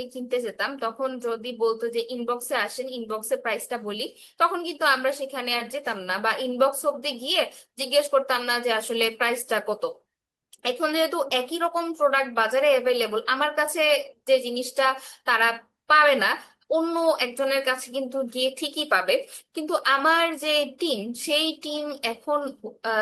কিনতে যেতাম তখন যদি বলতো যে ইনবক্সে আসেন ইনবক্সে প্রাইসটা বলি তখন কিন্তু আমরা সেখানে আর যেতাম না বা ইনবক্স অব্দি গিয়ে জিজ্ঞেস করতাম না যে আসলে প্রাইসটা কত এখন যেহেতু একই রকম প্রোডাক্ট বাজারে অ্যাভেলেবল আমার কাছে যে জিনিসটা তারা পাবে না অন্য একজনের কাছে কিন্তু গিয়ে ঠিকই পাবে কিন্তু আমার যে টিম সেই টিম এখন আহ,